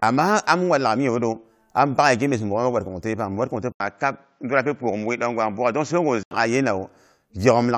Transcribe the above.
Ama har am wat laghai mi nyiru, am bakyei gimyes mi mughima wat kungti pang. Mi wat kungti pangya kabmi wara bilim wui ɗongwak. Don soi gwa zak'gha, ayinawu, gyok'ghm